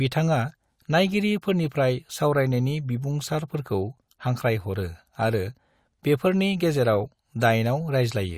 बिथाङा नायगिरि फोरनिफ्राय सावरायनायनि बिबुंसारफोरखौ हांख्राय हरो आरो बेफोरनि गेजेराव दाइनाव रायज्लायो।